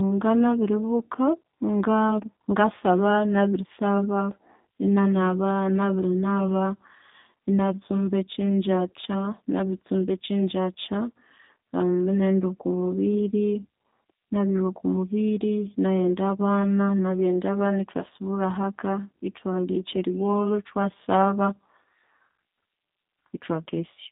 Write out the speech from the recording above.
ngana biribuka nga- ngasaba nabirisaba inanaba, nabirinaba inatsumba ekyengyakya, nabiritsumba ekyengyakya inaghenda okwa mubiri nabilhwa okumubiri, ina enda abana, nabiyenda abana, ithwasubulha ahaka ithwalhya ekyeriwolho, ithwasaba, ithwakesya